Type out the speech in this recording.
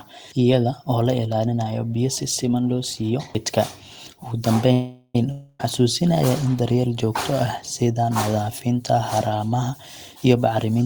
iyada oo la ilaalinayo biyo si siman loo siiyo geedka. Ugu dambeyn, xasuusinayaa in daryeel joogto ah, sida nadiifinta haramaha iyo bacriminta